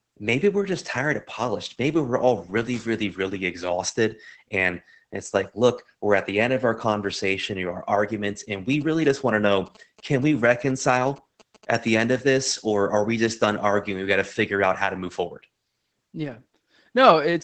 maybe we're just tired of polished. Maybe we're all really, really, really exhausted. And it's like, look, we're at the end of our conversation or our arguments, and we really just want to know can we reconcile at the end of this, or are we just done arguing? We got to figure out how to move forward. Yeah. No, it's